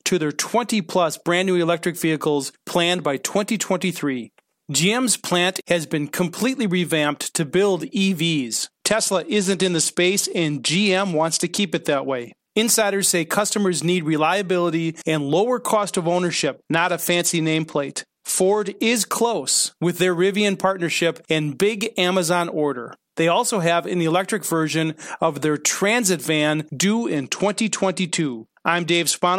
to their 20 plus brand new electric vehicles planned by 2023. GM's plant has been completely revamped to build EVs. Tesla isn't in the space, and GM wants to keep it that way. Insiders say customers need reliability and lower cost of ownership, not a fancy nameplate. Ford is close with their Rivian partnership and big Amazon order. They also have an electric version of their transit van due in 2022. I'm Dave Spano